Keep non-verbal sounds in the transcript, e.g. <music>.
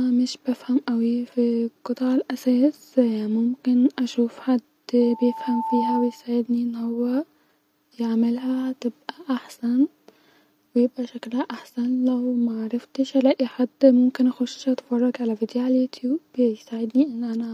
<hesitation> مش بفهم اوي في قطع الاساس ممكن اشوف حد بيفهم فيها ويساعدني فيها ان هو يعملها تبقي احسن-يبقي شكلها احسن-لو معرفتش اللاقي حد-ممكن اخش اتفرج علي فديوهات علي اليوتيوب يساعدني ان انا